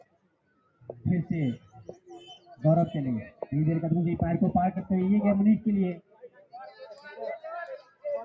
फिर से गौरव के लिए धीरे धीरे कदमों से पैर को पार करते हुए ये गया मनीष के लिए